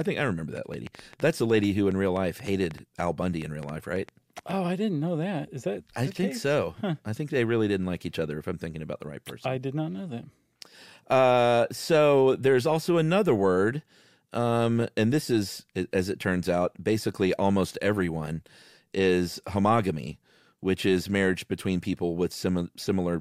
think I remember that lady. That's the lady who in real life hated Al Bundy in real life, right? Oh, I didn't know that. Is that? I think case? so. Huh. I think they really didn't like each other. If I'm thinking about the right person, I did not know that. Uh, so there's also another word, um, and this is, as it turns out, basically almost everyone is homogamy, which is marriage between people with sim- similar